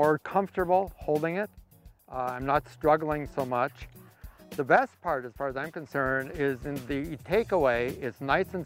more comfortable holding it. Uh, I'm not struggling so much. The best part, as far as I'm concerned, is in the takeaway. It's nice and